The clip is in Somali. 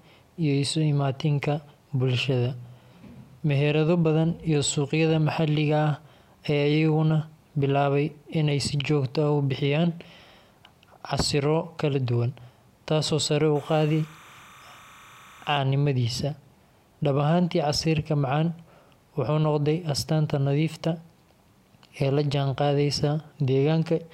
iyo isu imaatinka bulshada. Meherado badan iyo suuqyada maxalliga ah ayaa iyaguna bilaabay in ay si joogto ah u bixiyaan casirro kala duwan, taasoo sare u qaaday caanimadiisa. Dhab ahaantii, casirka macaan wuxuu noqday astaanta nadiifta ee la jaanqaadaysa deegaanka